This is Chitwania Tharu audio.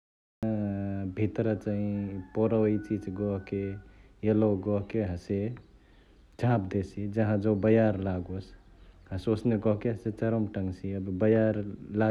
भितरा चै पोवरा इचहिची गहके, यलौवा गहके हसे झांप देसी जहाँजौ बयार लागोस । हसे ओसने कके चारवा मा टङसी । एबे बयार